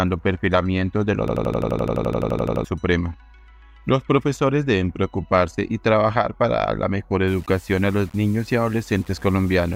perfilamientos de los Suprema. Los profesores deben preocuparse y trabajar para dar la mejor educación a los niños y adolescentes colombianos,